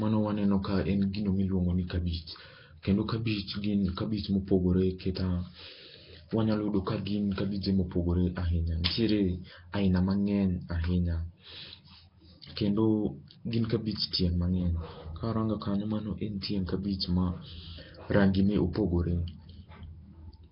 mano waneno ka en gino miluongo ni kabich. Kendo kabich gin kabich mopogore keta, wanyalo yudo ka gin kabije mopogore ahinya nitiere aina mang'eny ahinya. Kendo gin kabich tieng' mang'eny. Kawarango kanyo mano en tieng' kabich ma rangi ne opogore